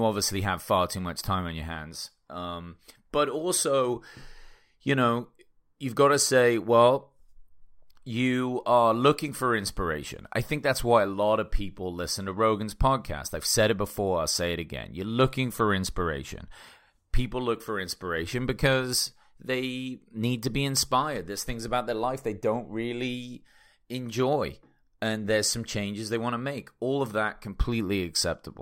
obviously have far too much time on your hands. Um, but also, you know, you've got to say, well, you are looking for inspiration. I think that's why a lot of people listen to Rogan's podcast. I've said it before, I'll say it again. You're looking for inspiration. People look for inspiration because they need to be inspired. There's things about their life they don't really enjoy, and there's some changes they want to make. All of that completely acceptable.